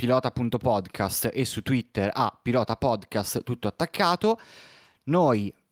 pilota.podcast e su Twitter a pilotapodcast tutto attaccato. Noi